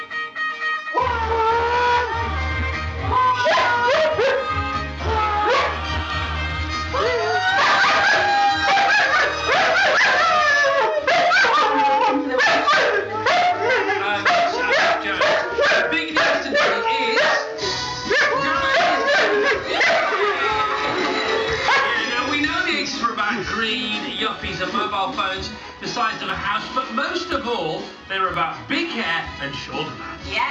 green yuppies and mobile phones the size of a house, but most of all, they were about big hair and shoulder men. Yeah,